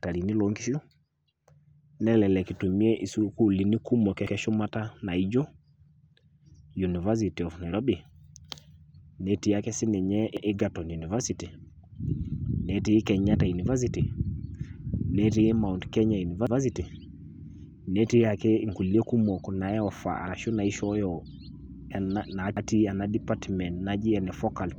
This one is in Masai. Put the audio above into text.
ildakitarini loo nkishu, nelelek itumie isukulini kumok e shumata naijo, University of Nairobi, etii ake siininye Egerton university, netii Kenyatta university, netii Mt Kenya university, netii ake inkulie kumok naiofa ashu naishooyo ena natii ena department naaji ene faculty